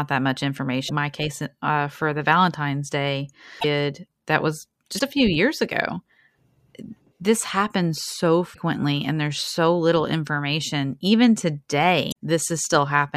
that much information. my case uh, for the Valentine's Day did, that was just a few years ago. This happens so frequently, and there's so little information even today this is still happening